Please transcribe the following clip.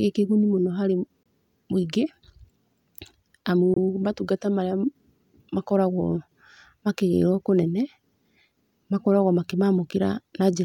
ĩrĩ kĩguni mũno harĩ mũingĩ, amu matungata marĩa makoragwo makĩgĩrwo kũnene, makoragwo makĩmamũkĩra na njĩra